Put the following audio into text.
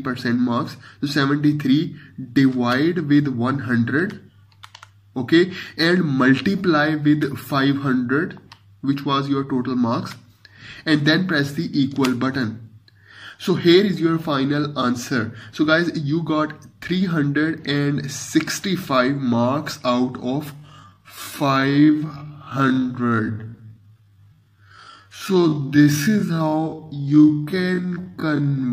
marks so 73 divide with 100 okay and multiply with 500 which was your total marks and then press the equal button so here is your final answer. So guys, you got 365 marks out of 500. So this is how you can